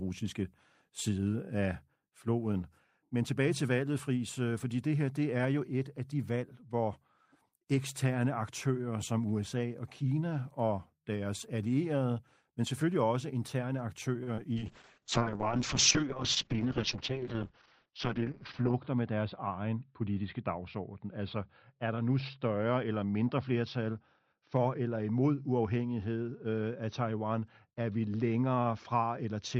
russiske side af floden. Men tilbage til valget, Fris, øh, fordi det her det er jo et af de valg, hvor eksterne aktører som USA og Kina og deres allierede, men selvfølgelig også interne aktører i Taiwan forsøger at spinde resultatet, så det flugter med deres egen politiske dagsorden. Altså, er der nu større eller mindre flertal for eller imod uafhængighed øh, af Taiwan? Er vi længere fra eller